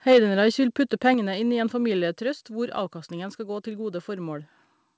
Heidenreich vil putte pengene inn i en familietrust, hvor avkastningen skal gå til gode formål.